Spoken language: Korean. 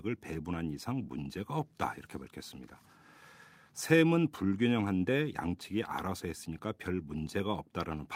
배분한 이상 문제가 없다 이렇게 밝혔습니다. 셈은 불균형한데 양측이 알아서 했으니까 별 문제가 없다라는